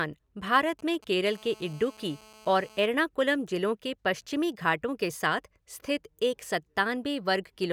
भारत में केरल के इडुक्की और एर्णाकुलम जिलों के पश्चिमी घाटों के साथ स्थित एक सत्तानबे वर्ग